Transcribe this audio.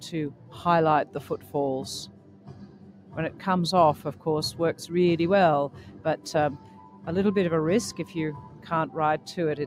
to highlight the footfalls. When it comes off, of course, works really well, but um, a little bit of a risk if you can't ride to it. It's